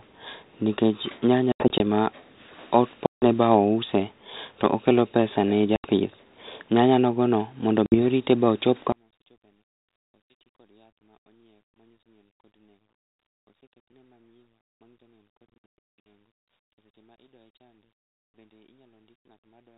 nikech nyanya seche ma opone ba ouse to okelo pesa ne japith. Nyanya nogono mondo omi orite ba ochop kama osechopeni oseti kod yath ma onyiew ma nyiso ni en kod nengo. Oseketne manyiwa mang'iso ni en kod nengo to seche ma idoye chande bende inyalo ndik ng'at madoye